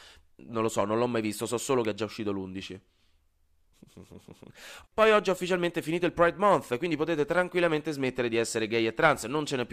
Non lo so, non l'ho mai visto, so solo che è già uscito l'11. Poi oggi è ufficialmente finito il Pride Month, quindi potete tranquillamente smettere di essere gay e trans, non ce n'è più